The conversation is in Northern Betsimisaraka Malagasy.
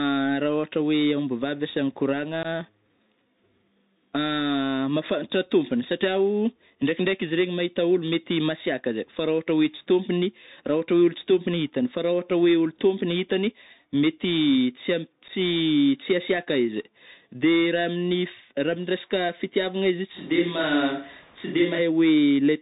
Ra ôhatra oe omby vavy asaiagna mikoragna a, mahafantatra tômpony satria o ndraikindraiky izy regny mahita ôlo mety masiàka zai, fa ôhatra oe tsy tompony, ra ôhatra oe ôlo tsy tômpiny hitany, fa ôhatra oe ôlo tômpony hitany mety tsy amp-tsy-tsy- asiàka izy ai, de ra amin'ny f, ra ami resaka fitiavagna izy ai, tsy de ma tsy de mahay oe lai